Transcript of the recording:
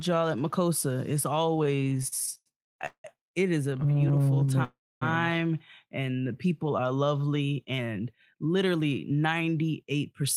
y'all at Makosa, it's always it is a beautiful oh, time, and the people are lovely, and literally ninety eight